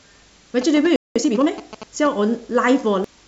vegetable you see before meh sell on live hor